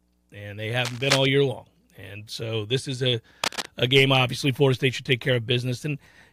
and they haven't been all year long. And so this is a a game. Obviously, Florida State should take care of business. And